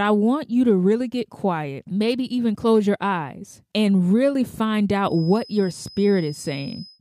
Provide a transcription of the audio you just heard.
I want you to really get quiet, maybe even close your eyes and really find out what your spirit is saying.